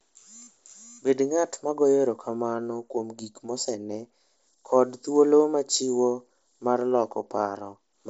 Bed ng'at ma goyo erokamano kuom gik mosene kod thuolo mochiwo mar loko paro ma